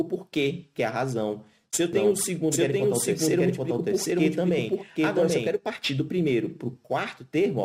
por quê, que é a razão. Se eu tenho o segundo e quero encontrar o terceiro, eu multiplico por quê também. Agora, se eu quero partir do primeiro para o quarto termo,